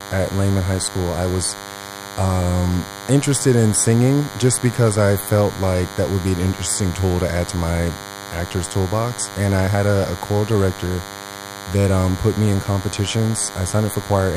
at Lehman High School. I was um, interested in singing just because I felt like that would be an interesting tool to add to my actor's toolbox. And I had a, a choral director that um, put me in competitions. I signed up for choir,